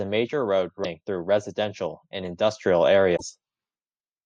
a major road running through residential and industrial areas.